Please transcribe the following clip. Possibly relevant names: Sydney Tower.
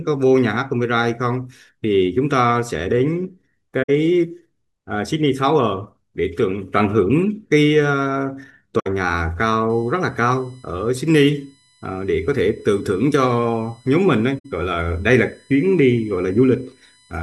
có vô nhà hát Omira hay không thì chúng ta sẽ đến cái à, Sydney Tower để tận tận hưởng cái à, tòa nhà cao rất là cao ở Sydney à, để có thể tự thưởng cho nhóm mình đấy gọi là đây là chuyến đi gọi là du lịch à,